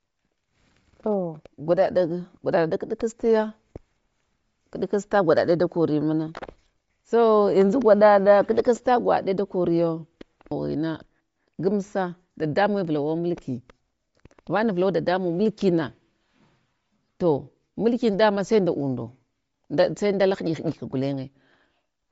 to gwaɗa gwaɗa ɗak ɗakastiya, kɗa kasta gwaɗaɗe dakon muna, so yanzu gwaɗaɗa kɗasta gwaɗe da koriyo ghuyina gamsa dadamunye vulawa mulki vana vulawa dadamun mulkina, to mulki da ma sai nda undo, nda sai ndala hiɗi hiɗi gulenye